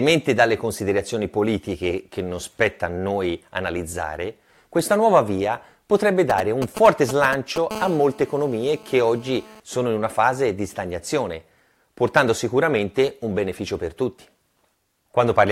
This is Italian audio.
dalle considerazioni politiche che non spetta a noi analizzare, questa nuova via potrebbe dare un forte slancio a molte economie che oggi sono in una fase di stagnazione, portando sicuramente un beneficio per tutti. Quando parliamo